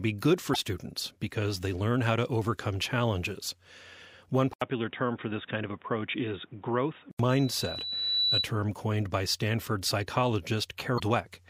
be good for students because they learn how to overcome challenges. One popular term for this kind of approach is growth mindset, a term coined by Stanford psychologist Carol Dweck.